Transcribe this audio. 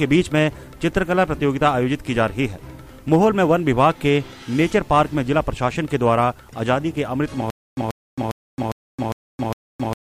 बीच में चित्रकला प्रतियोगिता आयोजित की जा रही है मोहल में वन विभाग के नेचर पार्क में जिला प्रशासन के द्वारा आज़ादी के अमृत महोत्सव